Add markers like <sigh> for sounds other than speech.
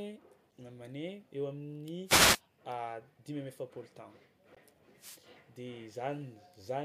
mamanay eo amin'ny <hesitation> dimy amby efapolo tagno <noise> de za n- za